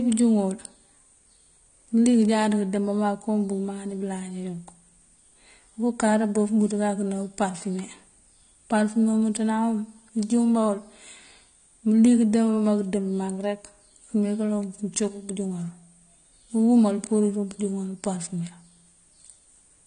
bëënjúŋuwul, mëlik jáat mëëndëëmb mak, koom bí umani bëláña unk. Uko káaţa bofëm bëţ kak na mëënparëfume. Parëfume umëëţáandáawun këënjúŋëba uwul, mëlik dëëmba këëndëmb mak rek këëmeen kaloŋ këëncok búunjúŋar, uwuumal purir wun pëënjuŋ uparëfume.